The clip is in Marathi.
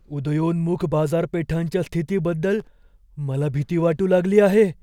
उदयोन्मुख बाजारपेठांच्या स्थितीबद्दल मला भीती वाटू लागली आहे.